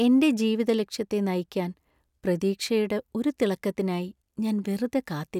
എന്‍റെ ജീവിതലക്ഷ്യത്തെ നയിക്കാൻ പ്രതീക്ഷയുടെ ഒരു തിളക്കത്തിനായി ഞാൻ വെറുതെ കാത്തിരിക്കുന്നു.